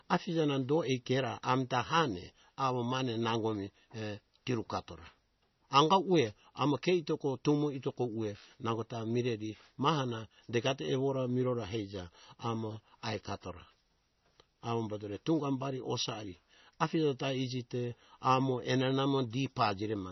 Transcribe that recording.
afija na do ekera amita hane awo mane nango mi eh pirukatora anga ueh amo ke itoko tumo itoko ueh nangota mireri evi maha na dekato evora mirora hija amo aikatora. Avumbotore tunga bari osa ari afija iji te amo enana amo di pajire